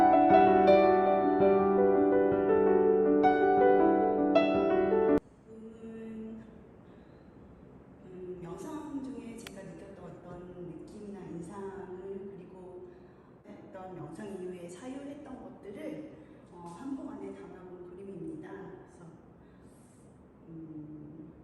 했던 것들을 어, 한복 안에 담아본 그림입니다. 그래서 음,